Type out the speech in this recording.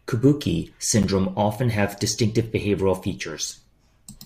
Kabuki syndrome often have distinctive behavioral features.